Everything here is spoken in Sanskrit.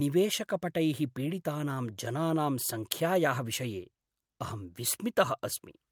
निवेशकपटैः पीडितानां जनानां सङ्ख्यायाः विषये अहं विस्मितः अस्मि।